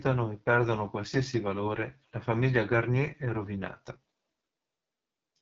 e perdono qualsiasi valore, la famiglia Garnier è rovinata.